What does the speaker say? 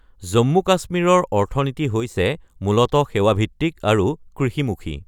জম্মু-কাশ্মীৰৰ অৰ্থনীতি হৈছে মূলতঃ সেৱাভিত্তিক আৰু কৃষিমুখী।